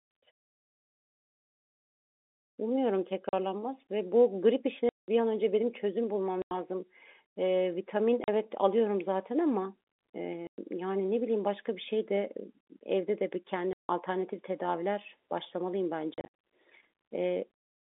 Umuyorum tekrarlanmaz ve bu grip işine bir an önce benim çözüm bulmam lazım. Ee, vitamin evet alıyorum zaten ama e, yani ne bileyim başka bir şey de evde de bir kendime alternatif tedaviler başlamalıyım bence. Ee,